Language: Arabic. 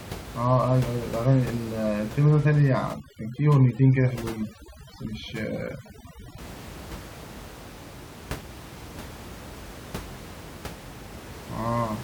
آه أيوه أيوه الأغاني ال- الفيلم ده تاني يعني كان فيه أغنيتين كده حلوين بس مش آه